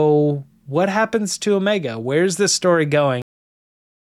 what happens to Omega? Where's this story going?